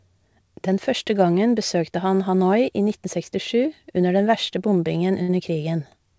Den første gangen besøkte han Hanoi i 1967 under den verste bombingen under krigen.